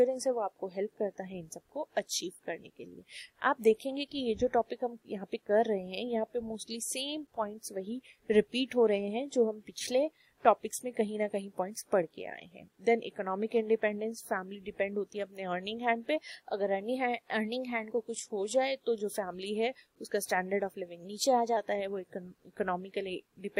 insurance है वो आपको हेल्प करता है इन सबको अचीव करने के लिए आप देखेंगे कि ये जो टॉपिक हम यहाँ पे कर रहे हैं यहाँ पे मोस्टली सेम पॉइंट्स वही रिपीट हो रहे हैं जो हम पिछले टॉपिक्स में कहीं ना कहीं पॉइंट्स पढ़ के आए हैं then economic independence family depend होती है अपने अर्निंग हैंड पे अगर अर्निंग अर्निंग हैंड को कुछ हो जाए तो जो फैमिली है उसका स्टैंडर्ड ऑफ लिविंग नीचे आ जाता है वो इकोनॉमिकली